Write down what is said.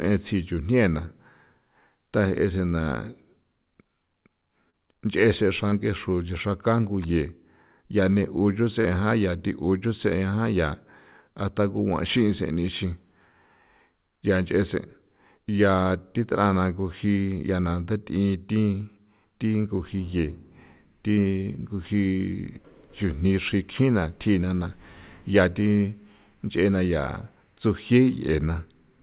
tsji chujni na taje sena nch'esen jee xra chexraka kuje ncha ne u ju se ncha thi uchu sen neja nuna ngatha niguaxi nthese ncha nch'e sen ncha thi thana thi nchana thi thi ithi thingu ji ye thingu ji chujni xri tjina tjina na yathi nch'e na ya tsuji ena.